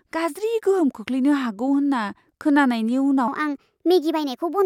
गाज्रि गोहोम खोख्लैनो हागौ होन्ना खोनानायनि उनाव आं मेगी बायनायखौ बन्द